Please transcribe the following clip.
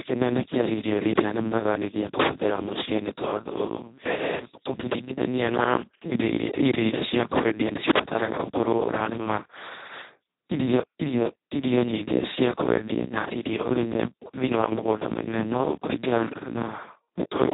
kĩnene kĩa irio ĩrĩa nĩmaga nĩ gĩca kũhũthĩra mũciĩ nĩ tondũ he ũngĩringithania na irio iria cia kwendia nĩ cibataraga ũkorwo ũrarĩma irio nyingĩ cia kwendia na irio ũrĩme thĩiniĩ wa mũgũnda mũnene no kũringana na